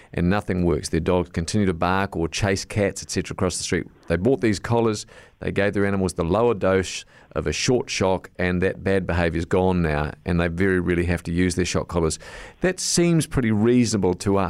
and nothing works. Their dogs continue to bark or chase cats, etc., across the street. They bought these collars. They gave their animals the lower dose of a short shock, and that bad behaviour is gone now. And they very really have to use their shock collars. That seems pretty reasonable to